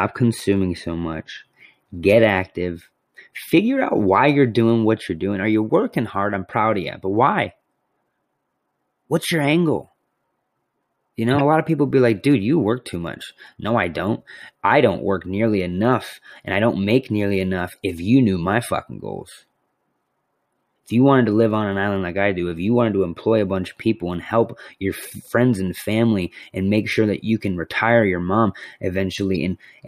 consuming so much. Get active. Figure out why you're doing what you're doing. Are you working hard? I'm proud of you. But why? What's your angle? You know, a lot of people be like, dude, you work too much. No, I don't. I don't work nearly enough and I don't make nearly enough if you knew my fucking goals. If you wanted to live on an island like I do, if you wanted to employ a bunch of people and help your f- friends and family and make sure that you can retire your mom eventually and